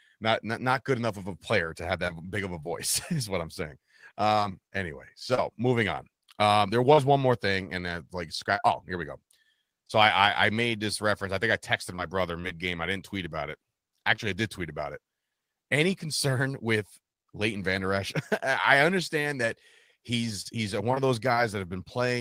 not, not not good enough of a player to have that big of a voice, is what I'm saying. Um, anyway, so moving on. Um, there was one more thing, and that like scratch. Oh, here we go. So I, I I made this reference. I think I texted my brother mid game. I didn't tweet about it. Actually, I did tweet about it any concern with Leighton Vander Esch? I understand that he's he's one of those guys that have been playing